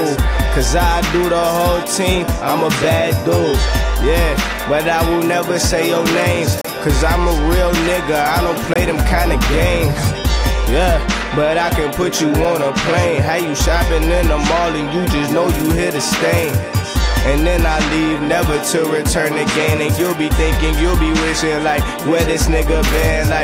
Cause I do the whole team, I'm a bad dude. Yeah, but I will never say your names. Cause I'm a real nigga, I don't play them kinda games. Yeah, but I can put you on a plane. How you shopping in the mall and you just know you hit a stain. And then I leave, never to return again. And you'll be thinking, you'll be wishing, like, where this nigga been? Like,